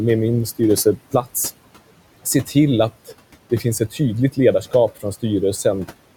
med min styrelseplats se till att det finns ett tydligt ledarskap från styrelsen